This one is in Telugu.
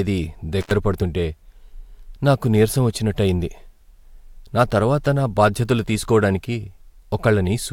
తేదీ దగ్గర పడుతుంటే నాకు నీరసం వచ్చినట్టు అయింది, నా తర్వాత నా బాధ్యతలు తీస్కోవడానికి ఒకళ్ళని